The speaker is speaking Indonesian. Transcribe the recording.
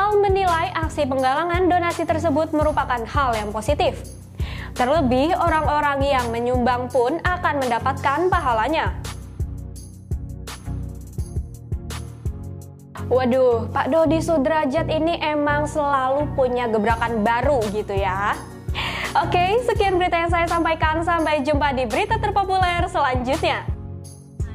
menilai aksi penggalangan donasi tersebut merupakan hal yang positif. Terlebih, orang-orang yang menyumbang pun akan mendapatkan pahalanya. Waduh, Pak Dodi Sudrajat ini emang selalu punya gebrakan baru gitu ya. Oke, sekian berita yang saya sampaikan. Sampai jumpa di berita terpopuler selanjutnya.